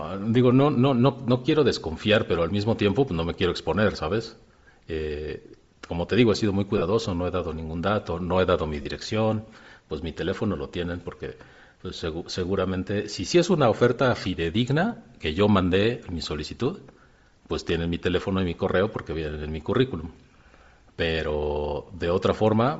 digo, no, no, no, no quiero desconfiar, pero al mismo tiempo pues, no me quiero exponer, ¿sabes? Eh, como te digo, he sido muy cuidadoso, no he dado ningún dato, no he dado mi dirección, pues mi teléfono lo tienen porque pues, segu- seguramente, si sí es una oferta fidedigna que yo mandé mi solicitud, pues tienen mi teléfono y mi correo porque vienen en mi currículum. Pero de otra forma,